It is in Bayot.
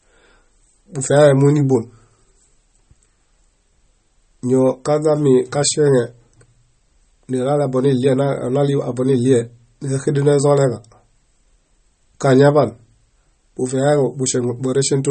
Bufiamoini bón? Ñokaźamikaŝeŋe niɭale aboniɭie na- onaniɭii aboniɭiel, níġaxedeno ezualeġa, kañaḃaan, bufiaeḃo buŝeŋu- boreŝẽtooro.